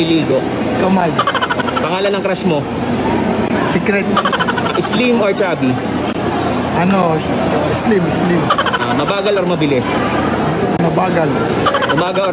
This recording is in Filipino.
naliligo? Kamay. Pangalan ng crush mo? Secret. Slim or chubby? Ano, slim, slim. Ah, mabagal or mabilis? Mabagal. Umaga or